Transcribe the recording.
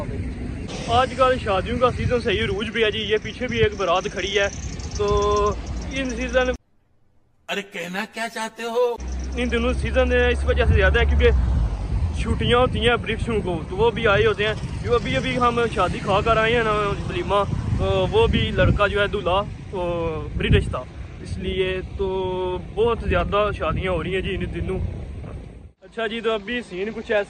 हाफिज़ आजकल शादियों का सीज़न सही रूज भी है जी ये पीछे भी एक बारात खड़ी है तो इन सीज़न अरे कहना क्या चाहते हो इन दिनों सीज़न इस वजह से ज़्यादा है क्योंकि छुट्टियाँ होती हैं वृक्षों को तो वो भी आए होते हैं जो अभी अभी हम शादी खा कर आए हैं ना वलीमा तो वो भी लड़का जो है दूल्हा तो ब्रिटिश था इसलिए तो बहुत ज़्यादा शादियाँ हो रही हैं जी इन दिनों अच्छा जी तो अभी सीन कुछ